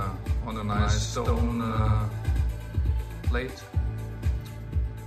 on a nice stone uh, plate